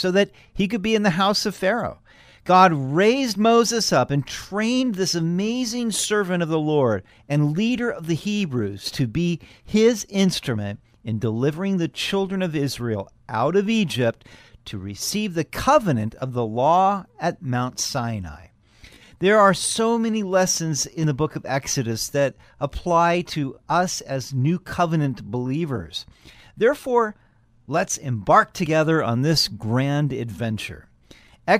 so that he could be in the house of Pharaoh. God raised Moses up and trained this amazing servant of the Lord and leader of the Hebrews to be his instrument in delivering the children of Israel out of Egypt to receive the covenant of the law at Mount Sinai. There are so many lessons in the book of Exodus that apply to us as new covenant believers. Therefore, let's embark together on this grand adventure.